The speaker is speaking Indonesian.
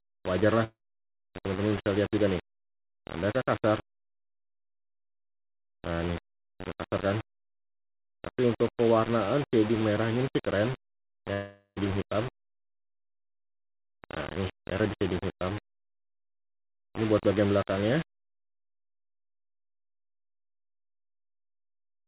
wajar lah ini teman-teman bisa lihat juga nih nah, agak kasar nah nih agak kasar kan tapi untuk pewarnaan shading merahnya ini sih keren merah shading hitam nah ini merah di shading hitam ini buat bagian belakangnya